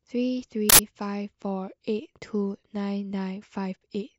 three three five four eight two nine nine five eight